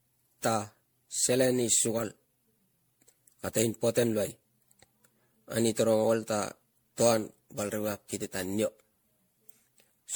ta selen i sukal kate impoten luai ani tarong ol ta to an val ri vap kite tanio.